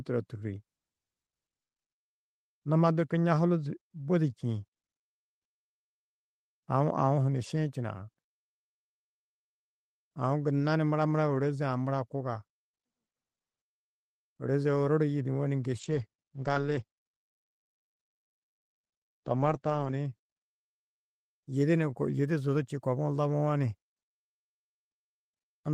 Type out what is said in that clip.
turo tûki, numo du kiñahalu budi čîĩ, aũ aũ hu ni šiĩ činaá, aũ gunna ni mura mura ôroze-ã mura kuga, ôrozi oruru yîduwo ni ŋgiši, ŋgalli, tomor taũ ni yidi nuũ yidi zidu či kobu lobũwo ni